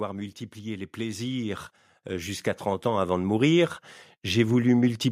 multiplier les plaisirs euh, jusqu'à 30 ans avant de mourir, j'ai voulu multiplier